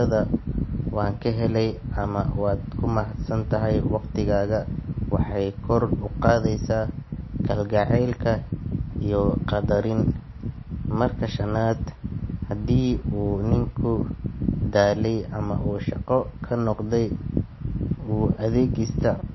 wankahelay amah watkimahatsantahay waqdikaka waxay kor u qatheysah kaljaceelka iyo qadarin, marka shanat handi oo ninka dalay amah oo shaqo kanoqday athegesah